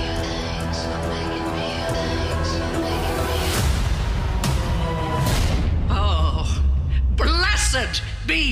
Blessed be